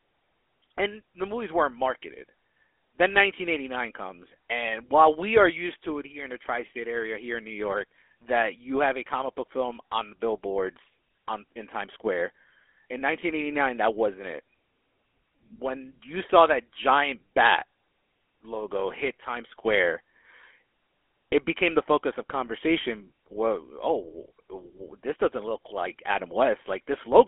and the movies weren't marketed. Then 1989 comes, and while we are used to it here in the tri-state area, here in New York, that you have a comic book film on the billboards on in Times Square, in 1989 that wasn't it. When you saw that giant bat logo hit Times Square, it became the focus of conversation. Well, oh, this doesn't look like Adam West. Like this logo